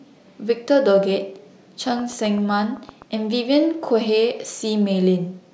Victor Doggett Cheng Tsang Man and Vivien Quahe Seah Mei Lin